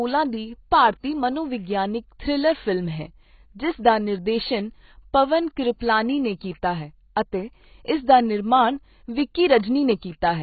ਸੋਲਾਂ ਦੀ ਭਾਰਤੀ ਮਨੋਵਿਗਿਆਨਕ ਥ੍ਰਿਲਰ ਫ਼ਿਲਮ ਹੈ, ਜਿਸ ਦਾ ਨਿਰਦੇਸ਼ਨ ਪਵਨ ਕਿਰਪਲਾਨੀ ਨੇ ਕੀਤਾ ਹੈ ਅਤੇ ਇਸ ਦਾ ਨਿਰਮਾਣ ਵਿੱਕੀ ਰਜਨੀ ਨੇ ਕੀਤਾ ਹੈ।